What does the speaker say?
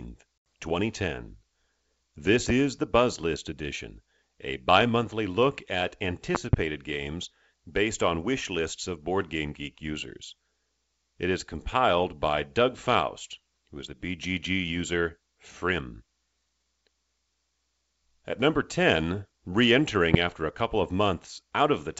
2010. This is the Buzz List edition, a bi monthly look at anticipated games based on wish lists of Board Game Geek users. It is compiled by Doug Faust, who is the BGG user Frim. At number 10, re entering after a couple of months out of the